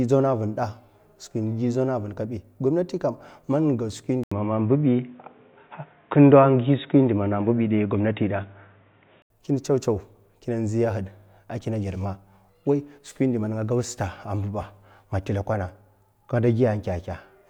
ndzwna a' vanda, skwi a' ndzwana a'van kavi man ingo skwi man a' nbibi ka a' gi skwi mana inbibi de ko gwamnati da kin tsaw tsaw kina ndziya had a' kina ged ma wai skwi man di nga go sata a' mbibi nga slilakwana ngade giyakeke